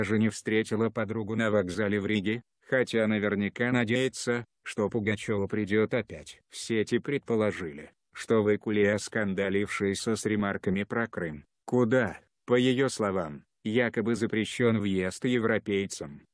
даже не встретила подругу на вокзале в Риге, хотя наверняка надеется, что Пугачева придет опять. Все сети предположили, что Вайкулия скандалившаяся с ремарками про Крым. Куда, по ее словам, якобы запрещен въезд европейцам,